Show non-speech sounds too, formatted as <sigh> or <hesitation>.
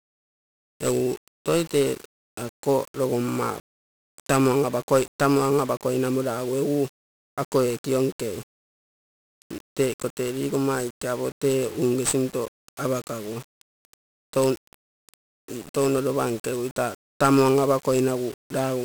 <hesitation> ako robomau, tamau abakoe, tamu abakoe namulaweuwe, akoye kionkee, te kotelilemaiki abhote, umeshimto abhakabu, <hesitation> toe nababhankai ita, tamu ya babhakoe nabu bawu